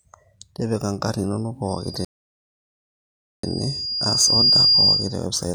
tipika inkarn inono pooki teni aas oda pookin te website